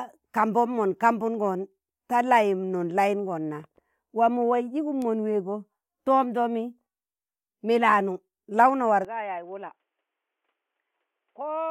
kambom mọn kambuṇgon, ta layim nun layiṇgon na, waa mọ waiz igum mon weego tọọm dọọmi milanụ laụno wargo waa yaaz wụla, ko